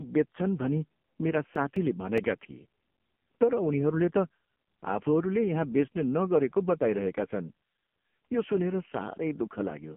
बेच्छन् भनी मेरा साथीले भनेका थिए तर उनीहरूले त आफूहरूले यहाँ बेच्ने नगरेको बताइरहेका छन्। यो सुनेर साह्रै दुःख लाग्यो।